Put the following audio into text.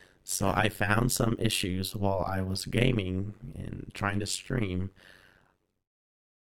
so yeah. I found some issues while I was gaming and trying to stream.